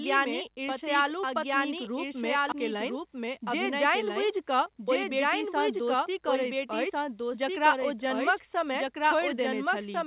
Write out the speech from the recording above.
सहेली'मे पतिक अज्ञानी, ईर्ष्यालु पत्नीक रूपमे कयलनि, जे जानबूझि कऽ ओहि बेटीसँ दोस्ती करैत अछि जकरा ओ जन्मक समय छोड़ि देने छलीह।